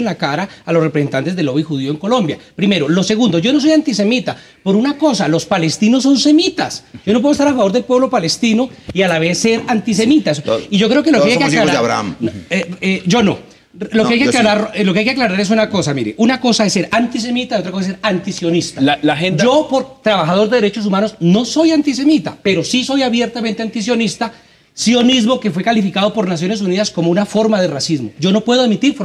en la cara a los representantes del lobby judío en Colombia. Primero. Lo segundo, yo no soy antisemita. Por una cosa, los palestinos son semitas. Yo no puedo estar a favor del pueblo palestino y a la vez ser antisemita Y yo creo que lo que que eh, eh, yo no. Eh, lo, que hay que aclarar, es una cosa, mire, una cosa es ser antisemita y otra cosa es ser antisionista. Yo, por trabajador de derechos humanos, no soy antisemita, pero sí soy abiertamente antisionista, sionismo que fue calificado por Naciones Unidas como una forma de racismo. Yo no puedo admitir